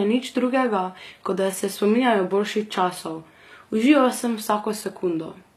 nič drugega, kot da se spominjajo boljših časov: "Užival sem vsako sekundo.